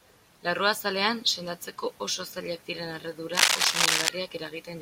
Larruazalean, sendatzeko oso zailak diren erredura oso mingarriak eragiten